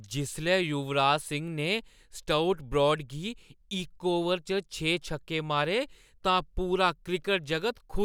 जिसलै युवराज सिंह ने Stuart Broad गी इक ओवर च छे छक्के मारे, तां पूरा क्रिकट जगत